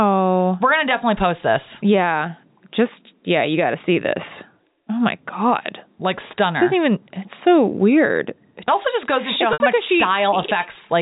Wow. We're going to definitely post this. Yeah. Just, yeah, you got to see this. Oh my God. Like stunner. It doesn't even, it's so weird. It also just goes to show how much she, style affects like